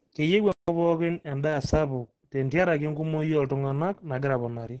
keyieu enkop pooki en'daa sapuk te ntiaraki enkumoi oo ltung'anak nagira aponari